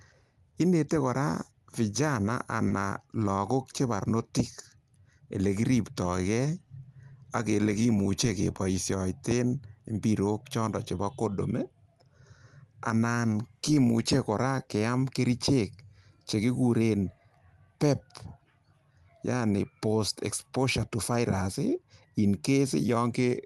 Inete kora vijana ana lagok che barnotik ele kiripto ge ak ele kimuche keboisioito mbirok choto chebo condom anan kimuche kora keam kerichek che kikuren PEP yani Post Exposure Prophylaxis to virus yon